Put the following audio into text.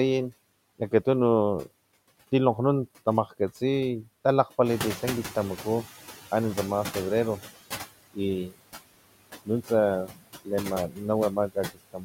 sayin akatunu tilokgnun tamakgkatsi talakgpalitilha kilhtamaku ani tsama febrero i nuntsa leemanau ama kakilhtamaku